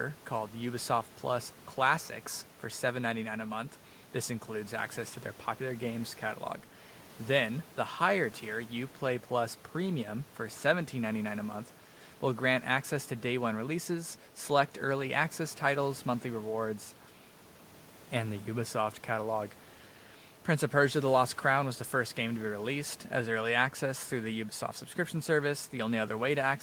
called Ubisoft Plus Classics for $7.99 a month. This includes access to their popular games catalog. Then the higher tier, Uplay Plus Premium for $17.99 a month, will grant access to day one releases, select early access titles, monthly rewards, and the Ubisoft catalog. Prince of Persia The Lost Crown was the first game to be released as early access through the Ubisoft subscription service. The only other way to access